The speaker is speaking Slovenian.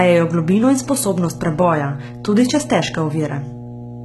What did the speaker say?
dajejo globino in sposobnost preboja, tudi čez težke ovire.